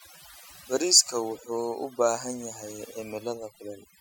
Bariiska wuxuu u baahan yahay cimilada kulul.